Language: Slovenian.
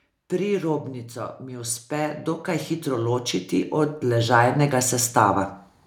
Prirobnico mi uspe dokaj hitro ločiti od ležajnega sestava.